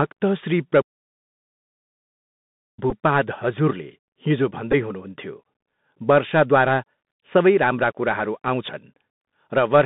भक्त श्री प्रभुपाद हजुरले हिजो भन्दै हुनुहुन्थ्यो, वर्षाद्वारा सबै राम्रा कुराहरू आउँछन् र